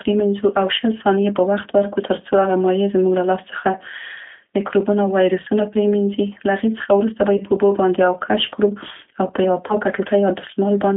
پریمنځو او شل ثانیې به وخت ورکو تر څو هغه مایع زموږ لاس څخه میکروبونه او ویروسونه پریمنځي. له هغې وروسته به یې په اوبو باندې اوکش کړو او په یوه پاکه ټوټه یا دسمال باندې